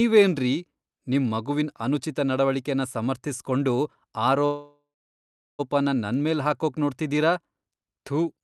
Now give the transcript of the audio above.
ನೀವೇನ್ರೀ ನಿಮ್ ಮಗುವಿನ್ ಅನುಚಿತ ನಡವಳಿಕೆನ ಸಮರ್ಥಿಸ್ಕೊಂಡು ಆರೋಪನ ನನ್ಮೇಲ್ ಹಾಕೋಕ್ ನೋಡ್ತಿದೀರ, ಥು..